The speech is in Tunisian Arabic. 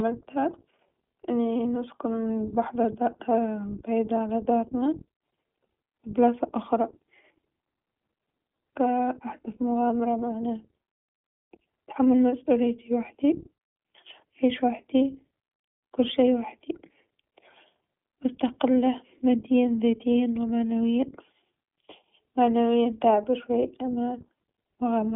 عملتها أني نسكن بحدا دا نسكن بعيدا على دارنا في بلاصه أخرى أحدث مغامره تحمل مسؤوليتي وحدي نعيش وحدي كل شيء وحدي مستقله ماديا، ذاتيا و معنويا، معنويا تاعبا شويا أما مغامره.